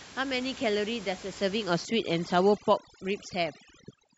how many calorie does a serving of sweet and sour pork ribs have